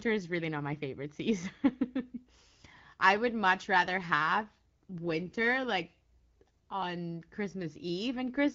is really not my favorite season. I would much rather have winter like on Christmas Eve and Christmas